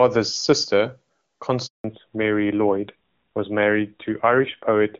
father's sister, Constance Mary Lloyd, was married to Irish poet